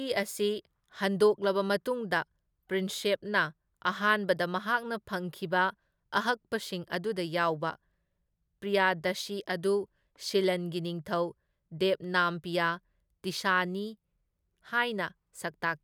ꯑꯁꯤ ꯍꯟꯗꯣꯛꯂꯕ ꯃꯇꯨꯡꯗ, ꯄ꯭ꯔꯤꯟꯁꯦꯞꯅ ꯑꯍꯥꯟꯕꯗ ꯃꯍꯥꯛꯅ ꯐꯪꯈꯤꯕ ꯑꯍꯛꯄꯁꯤꯡ ꯑꯗꯨꯗ ꯌꯥꯎꯕ ꯄ꯭ꯔꯤꯌꯥꯗꯥꯁꯤ ꯑꯗꯨ ꯁꯤꯂꯟꯒꯤ ꯅꯤꯡꯊꯧ ꯗꯦꯕꯅꯥꯝꯄꯤꯌꯥ ꯇꯤꯁꯁꯥꯅꯤ ꯍꯥꯏꯅ ꯁꯛꯇꯥꯛꯈꯤ꯫